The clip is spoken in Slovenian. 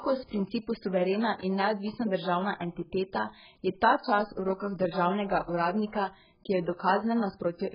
Akos, v principu suverena in neodvisna državna entiteta, je ta čas v rokah državnega uradnika, ki je v dokaznem nasprotju